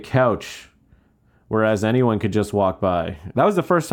couch, whereas anyone could just walk by. That was the first time